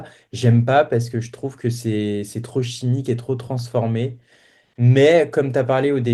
j'aime pas parce que je trouve que c'est c'est trop chimique et trop transformé. Mais comme tu as parlé au